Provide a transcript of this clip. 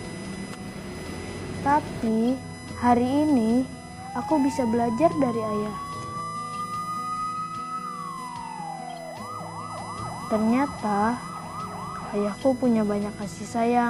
Tapi hari ini aku bisa belajar dari ayah. Ternyata ayahku punya banyak kasih sayang.